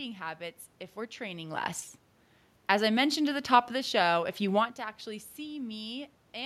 habits if we're training less. As I mentioned at the top of the show, if you want to actually see me and